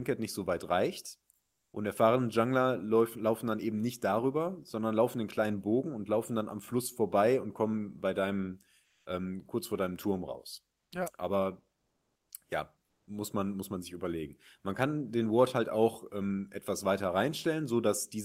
Trinket nicht so weit reicht. Und erfahrene Jungler lauf, laufen dann eben nicht darüber, sondern laufen den kleinen Bogen und laufen dann am Fluss vorbei und kommen bei deinem, ähm, kurz vor deinem Turm raus. Ja. Aber ja, muss man, muss man sich überlegen. Man kann den Ward halt auch ähm, etwas weiter reinstellen, so dass